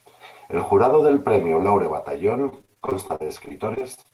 El jurado del Premio Laure Bataillon consta de escritores,